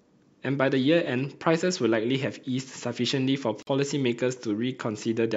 and by the year end prices would likely have eased sufficiently for policymakers to reconsider their